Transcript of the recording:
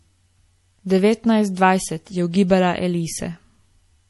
Devetnajst, dvajset, je ugibala Elise.